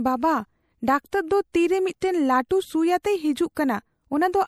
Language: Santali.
ᱵᱟᱵᱟ, ᱰᱟᱠᱴᱚᱨ ᱫᱚ ᱛᱤ ᱨᱮ ᱢᱤᱫᱴᱟᱝ ᱞᱟᱹᱴᱩ ᱥᱩᱭ ᱟᱛᱮᱭ ᱦᱤᱡᱩᱜ ᱠᱟᱱᱟ ᱾ ᱚᱱᱟ ᱫᱚ